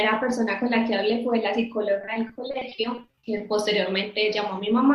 persona con la que hablé fue la psicóloga del colegio, que posteriormente llamó a mi